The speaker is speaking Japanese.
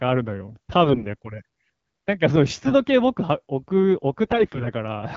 かあるのよ。多分ね、これ。なんかそう湿度計僕は置く、置くタイプだから